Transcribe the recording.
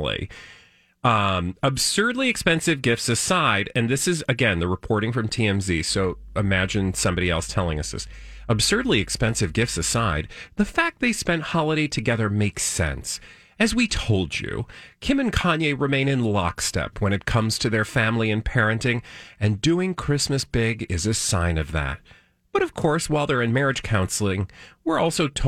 Um, absurdly expensive gifts aside, and this is again the reporting from TMZ, so imagine somebody else telling us this. Absurdly expensive gifts aside, the fact they spent holiday together makes sense. As we told you, Kim and Kanye remain in lockstep when it comes to their family and parenting, and doing Christmas big is a sign of that. But of course, while they're in marriage counseling, we're also told